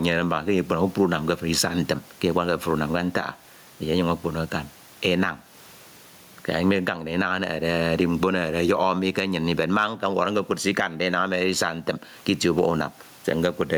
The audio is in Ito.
nnyenede ke enye okpon akan kpukpru unam kedi isantim okpon akam enañ siak ke nkañ nnyin enañ enehede edi mkpo emi enehede ọyọhọ mi edi mma nkekud sikamde enan emi okponde akam kpukpru unam se nkekudde